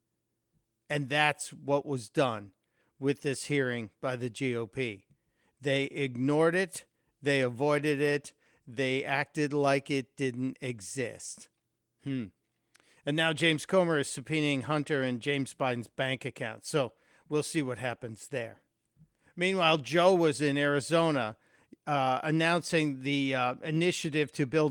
And that's what was done with this hearing by the GOP. They ignored it. They avoided it. They acted like it didn't exist. Hmm. And now James Comer is subpoenaing Hunter and James Biden's bank account. So we'll see what happens there. Meanwhile, Joe was in Arizona uh, announcing the uh, initiative to build